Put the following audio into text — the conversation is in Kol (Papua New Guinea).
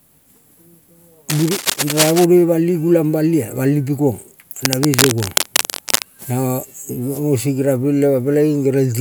bangi raivonoi bali gulang balia. Bali pi kuonga na binso kuong, nanga ngo sigi rapi lema peleing gerel